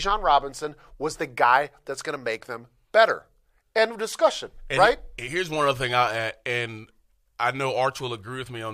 Bijan Robinson was the guy that's going to make them better. End of discussion, and right? here's one other thing, I and I know Arch will agree with me on